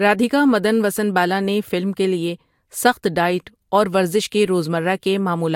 رادھیکا مدن وسن بالا نے فلم کے لیے سخت ڈائٹ اور ورزش کے روزمرہ کے معمولات